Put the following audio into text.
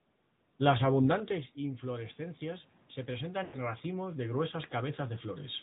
Las abundantes inflorescencias se presentan racimos de gruesas cabezas de flores.